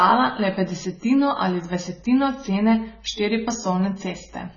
stala le petdesetino ali dvajsetino cene štiripasovne ceste.